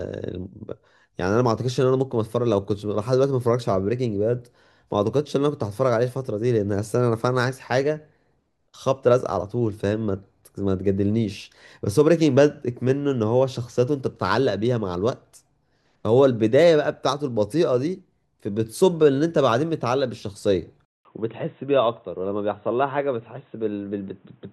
يعني انا ما اعتقدش ان انا ممكن اتفرج لو كنت لحد دلوقتي ما اتفرجش على بريكنج باد ما اعتقدش ان انا كنت هتفرج عليه الفترة دي لان اصلا انا فعلا عايز حاجة خبط لازق على طول فاهم ما ت- ما تجادلنيش بس هو بريكنج باد اكمنه ان هو شخصيته انت بتتعلق بيها مع الوقت هو البداية بقى بتاعته البطيئة دي في- بتصب ان انت بعدين بتتعلق بالشخصية وبتحس بيها اكتر ولما بيحصل لها حاجة بتحس بال... بال... بت-